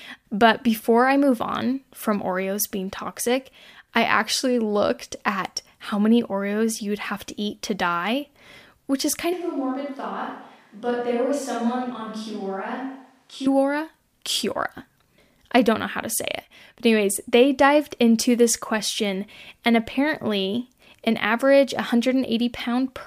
But before I move on from Oreos being toxic, I actually looked at how many Oreos you'd have to eat to die, which is kind of a morbid thought, but there was someone on Kiora, Kiora, Kiora. I don't know how to say it. But, anyways, they dived into this question, and apparently, an average 180 pound